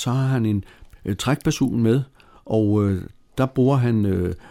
så har han en øh, trækbasun med, og øh, der bruger han øh,